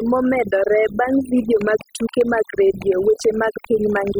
momedore mag Video mag Tuke mag Redio. Weche mag piny